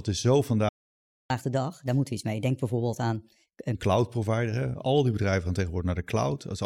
is zo vandaag de dag, daar moeten we iets mee. Denk bijvoorbeeld aan een cloud provider. Al die bedrijven gaan tegenwoordig naar de cloud. Dat is